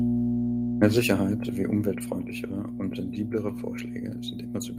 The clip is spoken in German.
Mehr Sicherheit sowie umweltfreundlichere und sensiblere Vorschläge sind immer zu